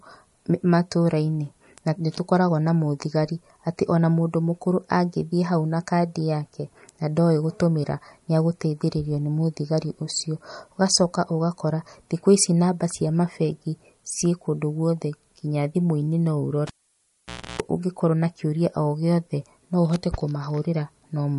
matũra-inĩ na nĩ tũkoragwo na mũthigari, atĩ o na mũndũ mũkũrũ angĩthiĩ hau na kandi yake na ndoĩ gũtũmĩra, nĩ agũteithĩrĩrio nĩ mũthigari ũcio, ũgacoka ũgakora thikũ ici namba cia mabengi, ciĩ kũndũ guothe nginya thimũ-inĩ no ũrore, ũngĩkorwo na kĩũria o gĩothe, no ũhote kũmahũrĩra na